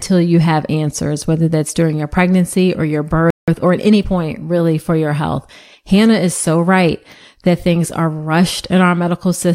you have answers, whether that's during your pregnancy or your birth or at any point really for your health. Hannah is so right that things are rushed in our medical